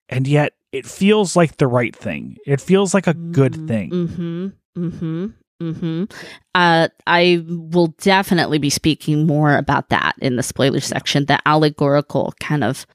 and yet it feels like the right thing. It feels like a good mm, thing. Mm-hmm. Mm-hmm. Mm-hmm. Uh, I will definitely be speaking more about that in the spoiler section, the allegorical kind of